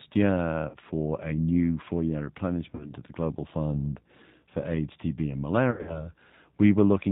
year for a new four year replenishment of the Global Fund for AIDS, TB, and malaria, we were looking